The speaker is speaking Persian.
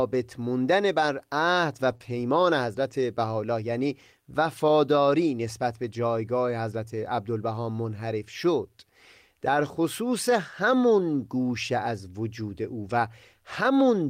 ثابت موندن بر عهد و پیمان حضرت بهالا یعنی وفاداری نسبت به جایگاه حضرت عبدالبها منحرف شد در خصوص همون گوشه از وجود او و همون